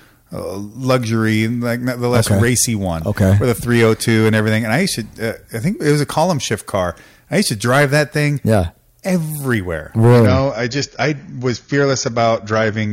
uh, luxury, like the less okay. racy one. Okay, with a three hundred oh two and everything. And I used to, uh, I think it was a column shift car. I used to drive that thing. Yeah everywhere. Really? You know, I just I was fearless about driving